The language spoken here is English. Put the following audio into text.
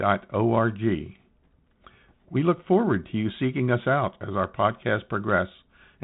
We look forward to you seeking us out as our podcasts progress